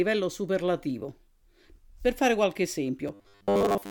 livello superlativo. Per fare qualche esempio, la loro forza